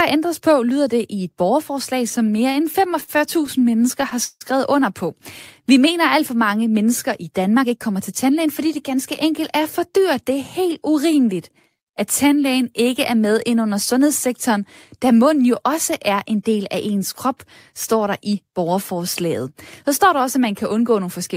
der ændres på, lyder det i et borgerforslag, som mere end 45.000 mennesker har skrevet under på. Vi mener alt for mange mennesker i Danmark ikke kommer til tandlægen, fordi det ganske enkelt er for dyrt. Det er helt urimeligt at tandlægen ikke er med ind under sundhedssektoren, da munden jo også er en del af ens krop, står der i borgerforslaget. Så står der også, at man kan undgå nogle forskellige